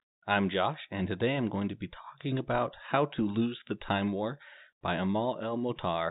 I'm Josh, and today I'm going to be talking about How to Lose the Time War by Amal El-Mohtar